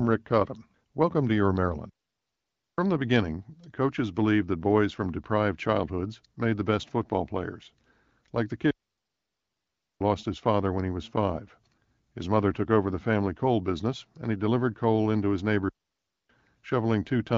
Rick Cottam. Welcome to Your Maryland. From the beginning, coaches believed that boys from deprived childhoods made the best football players, like the kid lost his father when he was five. His mother took over the family coal business, and he delivered coal into his neighbor's shoveling two